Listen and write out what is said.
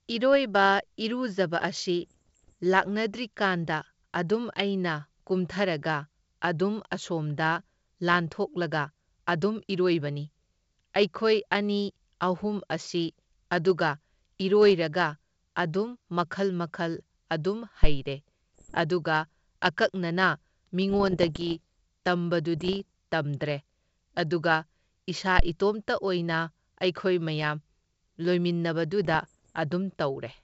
ꯏꯔꯣꯏꯕ ꯏꯔꯨꯖꯕ ꯑꯁꯤ ꯂꯥꯛꯅꯗ꯭ꯔꯤꯀꯥꯟꯗ ꯑꯗꯨꯝ ꯑꯩꯅ ꯀꯨꯝꯊꯔꯒ ꯑꯗꯨꯝ ꯑꯁꯣꯝꯗ ꯂꯥꯟꯊꯣꯛꯂꯒ ꯑꯗꯨꯝ ꯏꯔꯣꯏꯕꯅꯤ ꯑꯩꯈꯣꯏ ꯑꯅꯤ ꯑꯍꯨꯝ ꯑꯁꯤ, ꯑꯗꯨꯒ ꯏꯔꯣꯏꯔꯒ ꯑꯗꯨꯝ ꯃꯈꯜ ꯃꯈꯜ ꯑꯗꯨꯝ ꯍꯩꯔꯦ, ꯑꯗꯨꯒ ꯑꯀꯛꯅꯅ ꯃꯤꯉꯣꯟꯗꯒꯤ ꯇꯝꯕꯗꯨꯗꯤ ꯇꯝꯗ꯭ꯔꯦ, ꯑꯗꯨꯒ ꯏꯁꯥ ꯏꯇꯣꯝꯇ ꯑꯣꯏꯅ ꯑꯩꯈꯣꯏ ꯃꯌꯥꯝ ꯂꯣꯏꯃꯤꯟꯅꯕꯗꯨꯗ ꯑꯗꯨꯝ ꯇꯧꯔꯦ꯫